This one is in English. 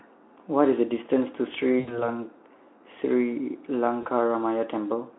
What IS The distance to Sri Long Sri Lankaramaya Temple